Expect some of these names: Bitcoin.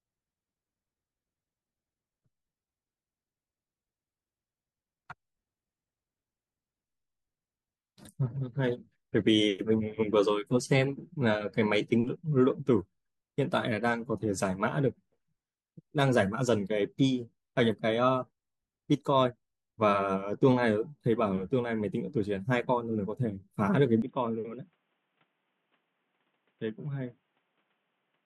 Hay. Bởi vì mình, mình vừa rồi có xem là cái máy tính lượng, lượng tử hiện tại là đang có thể giải mã được đang giải mã dần cái pi à nhập cái ờ, Bitcoin và tương lai thầy bảo là tương lai máy tính điện tử chỉ cần hai con thôi là có thể phá được cái Bitcoin luôn đấy thế cũng hay